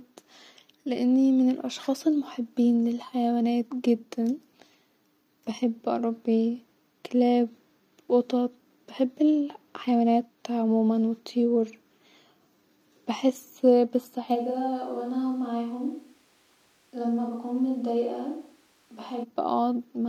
في وقتنا الحالي دا-الفلوس اهم حاجه-وبقي من الصعب جدا ان الواحد-يبقي-